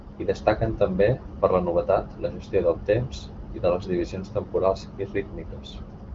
Hi destaquen també, per la novetat, la gestió del temps i de les divisions temporals i rítmiques.